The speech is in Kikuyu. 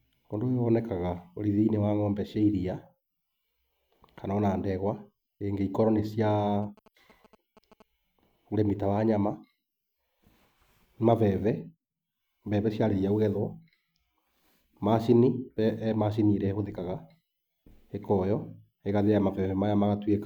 Ũndũ ũyũ wonekaga ũrĩithi-inĩ wa ng'ombe cia iria, kana ona ndegwa rĩngĩ ikorwo nĩ cia ũrĩmi ta wa nyama, mabebe, mbembe ciarĩkia kũgethwo, macini he macini iria ihũthĩkaga, ikoywo, igathĩa mabebe maya magatuĩka